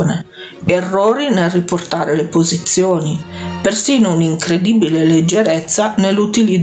errori nel riportare le posizioni, persino un'incredibile leggerezza nell'utilizzo